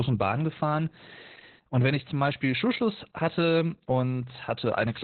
Bus und Bahn gefahren, und wenn ich zum Beispiel Schulschluss hatte und hatte eine